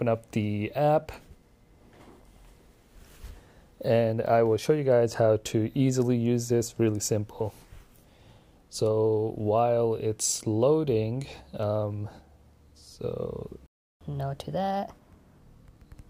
up the app and I will show you guys how to easily use this really simple so while it's loading um, so no to that